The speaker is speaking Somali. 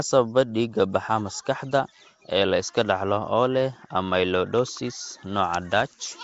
sababa dhiig-baxa maskaxda ee la iska dhaxlo oo leh amyloidosis nooca Dutch?